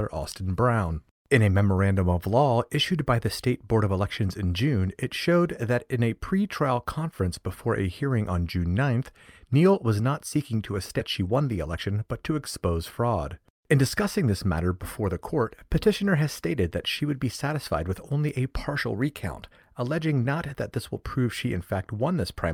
Austin Brown. In a memorandum of law issued by the State Board of Elections in June, it showed that in a pre-trial conference before a hearing on June 9th, Neal was not seeking to establish that she won the election, but to expose fraud. In discussing this matter before the court, petitioner has stated that she would be satisfied with only a partial recount, alleging not that this will prove she in fact won this